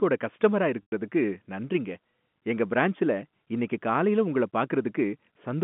கஸ்டமரா இருக்கறதுக்கு நன்றிங்க, எங்க பிரான்ச்ல இன்னிக்கு காலைல உங்களை பாக்குறதுக்கு